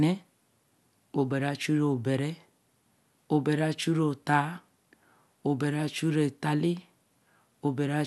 bere, o bere a- chure ttãa o bete a- chure ttãa lẽe o bere a-